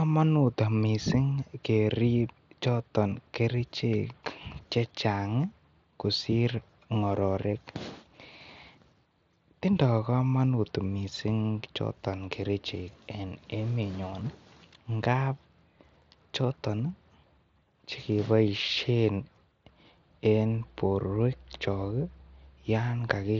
komonut missing kerib choton kerichek chechang kosir ng'ororek, tindo komonut missing choton kerichek en emenyon ii ng'ab choton ii chekeboisien en borwekchok yan kakikas